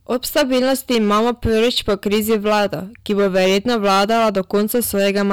Ob stabilnosti imamo prvič po krizi vlado, ki bo verjetno vladala do konca svojega